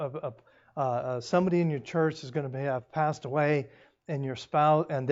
uh, somebody in your church is going to have passed away, and your spouse and